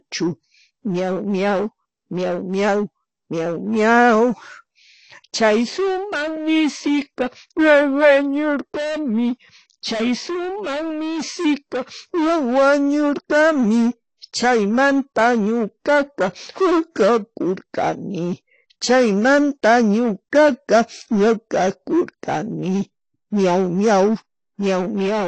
miaw, miaw, miaw, miaw, miaw, miaw. Chay sumak mishika ña yañuskami, chay shumak mishika ña wañurka chaymanta ñuka, wakakurkani, chaymanta ñukaka, wakakurkani miaw, miaw, miaw,